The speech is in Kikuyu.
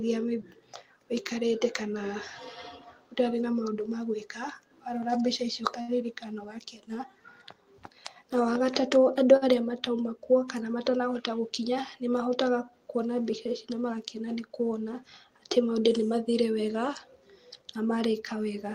wĩikarĩte kana ũtarĩ na maũndũ magwĩka warora mbica icio ũkaririkana ũgakena. Na wagatatũ andũ arĩa matauma kuo kana matanahota gũkinya nĩ mahotaga kuona mbica ici na magakiena nĩ kuona atĩ maũndũ nĩ mathire wega na marĩka wega.